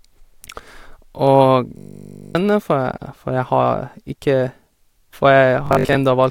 Og spennende, for jeg for jeg har ikke for jeg har ikke enda